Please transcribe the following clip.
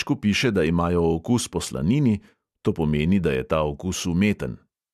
piše, da imajo okus po slanini, to pomeni, da je ta okus umeten.